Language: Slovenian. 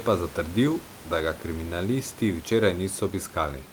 pa zatrdil, da ga kriminalisti včeraj niso obiskali.